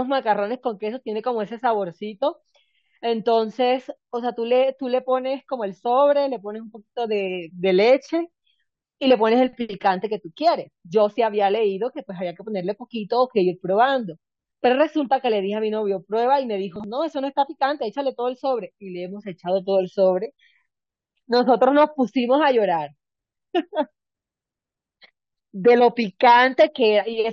macarrones con queso, tiene como ese saborcito. Entonces, o sea, tú le, tú le pones como el sobre, le pones un poquito de, de leche y le pones el picante que tú quieres. Yo sí había leído que pues había que ponerle poquito o que ir probando. Pero resulta que le dije a mi novio, prueba, y me dijo, no, eso no está picante, échale todo el sobre. Y le hemos echado todo el sobre. Nosotros nos pusimos a llorar. de lo picante que era, y